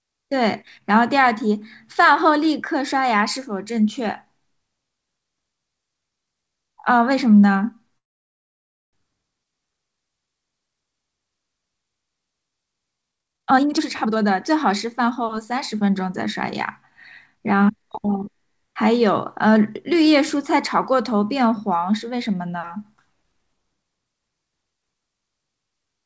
对，然后第二题，饭后立刻刷牙是否正确？啊，为什么呢？嗯，应该就是差不多的，最好是饭后三十分钟再刷牙。然还有呃，绿叶蔬菜炒过头变黄是为什么呢？